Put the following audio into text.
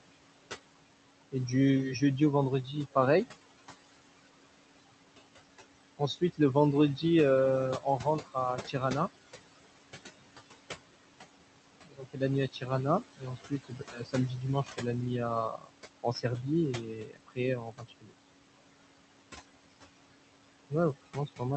Et du jeudi au vendredi, pareil. Ensuite, le vendredi, euh, on rentre à Tirana. On fait la nuit à Tirana. Et ensuite, ben, samedi, dimanche, on fait la nuit à... en Serbie. Et après, on rentre chez nous. Ouais, franchement, c'est pas mal.